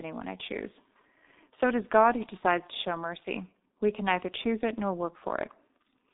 anyone I choose. So it is God who decides to show mercy. We can neither choose it nor work for it.